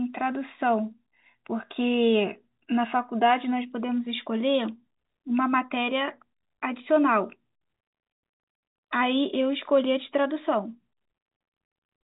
tradução, porque na faculdade nós podemos escolher uma matéria adicional. Aí eu escolhi a de tradução.